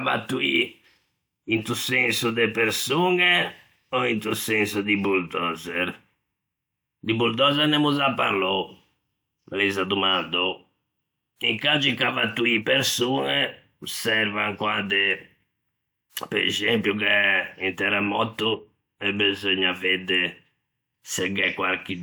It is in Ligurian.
cavatoî into senso de persoñe ò into senso di buldozer? Di buldozer n'émmo za parlou, me l'ei za domandou, incangio i cavatoî persoñe servan quande pe exempio gh'é un terremòtto e beseugna vedde se gh'é quarchidun